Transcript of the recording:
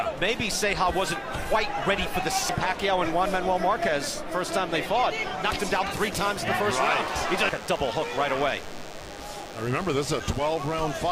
yeah. Maybe Ceja wasn't quite ready for the Pacquiao and Juan Manuel Marquez first time they fought. Knocked him down three times in the first right. round. He just got a double hook right away. I remember this is a 12-round fight,